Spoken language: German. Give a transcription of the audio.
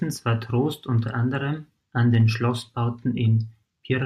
war Trost unter anderem an den Schlossbauten in